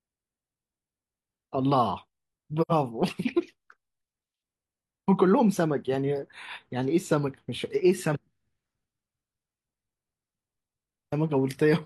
الله برافو وكلهم سمك يعني يعني ايه السمك مش ايه السمك سمكه بلطيه